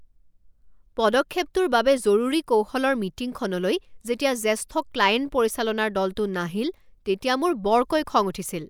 পদক্ষেপটোৰ বাবে জৰুৰী কৌশলৰ মিটিংখনলৈ যেতিয়া জেষ্ঠ ক্লায়েণ্ট পৰিচালনাৰ দলটো নাহিল তেতিয়া মোৰ বৰকৈ খং উঠিছিল।